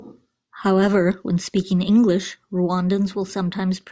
However, when speaking English, Rwandans will sometimes